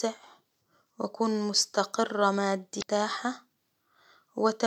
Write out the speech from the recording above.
وأكون مستقرة ماديا ومرتاحة،